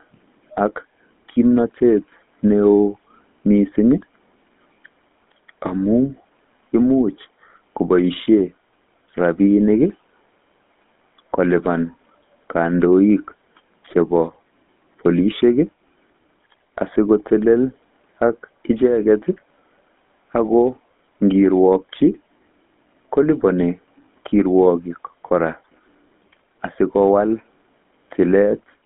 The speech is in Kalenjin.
ak kimnotet neo misingi amun imuch koboishen rapinik kolipan kandoik chebo polisheki asikotelelakicheketi Ako ngirwokyi koliponi kirwokik kora asikowal tilet